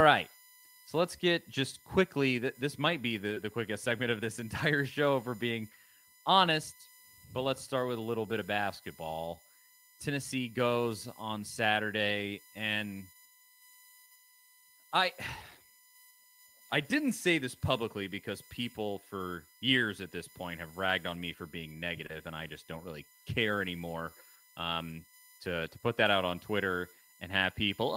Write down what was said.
right. So let's get just quickly this might be the, the quickest segment of this entire show for being honest, but let's start with a little bit of basketball. Tennessee goes on Saturday, and I I didn't say this publicly because people for years at this point have ragged on me for being negative, and I just don't really care anymore. Um, to to put that out on Twitter and have people,